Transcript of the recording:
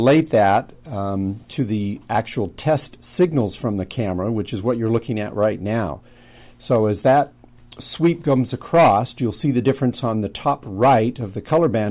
relate that um, to the actual test signals from the camera, which is what you're looking at right now. So, as that sweep comes across, you'll see the difference on the top right of the color